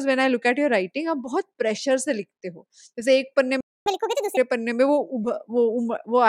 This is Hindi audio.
when I look at your your writing आप बहुत प्रेशर से लिखते हो जैसे एक पन्ने में लिखोगे तो दूसरे पन्ने में वो उब, वो उम, वो आ